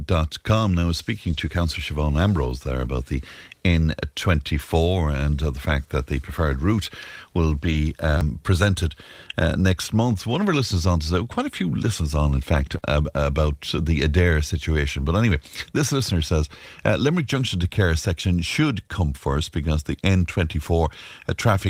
Now, I was speaking to Councillor Siobhan Ambrose there about the N24 and uh, the fact that the preferred route will be um, presented uh, next month. One of our listeners on to quite a few listeners on, in fact, ab- about the Adare situation. But anyway, this listener says uh, Limerick Junction to Cahir section should come first because the N24 uh, traffic